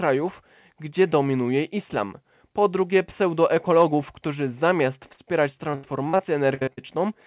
krajów, gdzie dominuje islam. Po drugie pseudoekologów, którzy zamiast wspierać transformację energetyczną